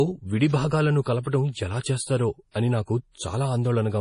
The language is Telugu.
విడిభాగాలను కలపటం ఎలా చేస్తారో అని నాకు చాలా ఆందోళనగా